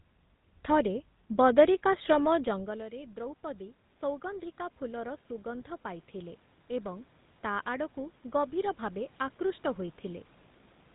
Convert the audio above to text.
ଥରେ ବଦରିକାଶ୍ରମ ଜଙ୍ଗଲରେ ଦ୍ରୌପଦୀ ସୌଗନ୍ଧିକା ଫୁଲର ସୁଗନ୍ଧ ପାଇଥିଲେ ଏବଂ ତା' ଆଡ଼କୁ ଗଭୀର ଭାବେ ଆକୃଷ୍ଟ ହୋଇଥିଲେ ।